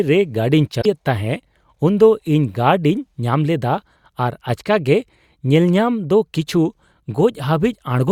ᱨᱮ ᱜᱟᱹᱰᱤᱧ ᱪᱟᱹᱞᱩᱭᱮᱫ ᱛᱟᱦᱮᱸ ᱩᱱᱫᱚ ᱤᱧ ᱜᱟᱨᱰᱤᱧ ᱧᱟᱢ ᱞᱮᱫᱟ ᱟᱨ ᱟᱪᱠᱟᱜᱮ ᱧᱮᱞᱧᱟᱢ ᱫᱚ ᱠᱤᱪᱷᱩ ᱜᱚᱡ ᱦᱟᱹᱵᱤᱡ ᱟᱲᱜᱳ